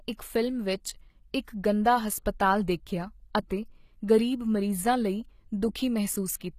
ਇੱਕ ਫ਼ਿਲਮ ਵਿੱਚ ਇੱਕ ਗੰਦਾ ਹਸਪਤਾਲ ਦੇਖਿਆ ਅਤੇ ਗ਼ਰੀਬ ਮਰੀਜ਼ਾਂ ਲਈ ਦੁਖੀ ਮਹਿਸੂਸ